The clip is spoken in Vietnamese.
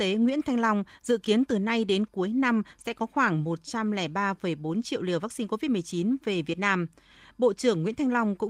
tế Nguyễn Thanh Long, dự kiến từ nay đến cuối năm sẽ có khoảng 103,4 triệu liều vaccine COVID-19 về Việt Nam. Bộ trưởng Nguyễn Thanh Long cũng